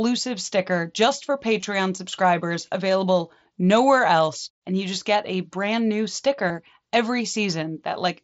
sticker just for Patreon subscribers available nowhere else. And you just get a brand new sticker every season that like